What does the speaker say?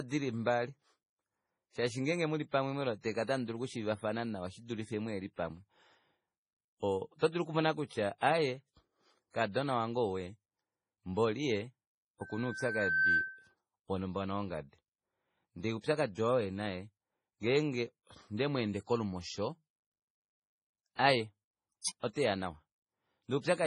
dili mbali shaashi ngenge muli pamwe mwelooteka ota mdulu okushiivafana nawa shidulife muheli pamwe oo otodulu okumona kutya aaye kaadona wange ou mboli okuna oupyakadi wonhumba nowongadi ndee oupyakadi waye ngenge ondemweende kolumosho aaye oteya nawa ndee oupyakadi